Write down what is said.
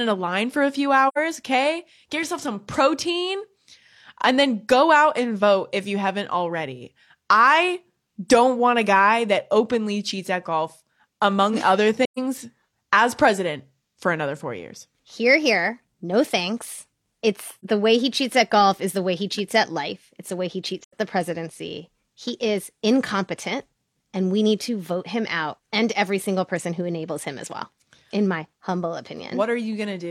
in a line for a few hours, okay? Get yourself some protein and then go out and vote if you haven't already. I don't want a guy that openly cheats at golf, among other things, as president for another four years. Here, here. No thanks it's the way he cheats at golf is the way he cheats at life. It's the way he cheats at the presidency. He is incompetent, and we need to vote him out and every single person who enables him as well, in my humble opinion. What are you going to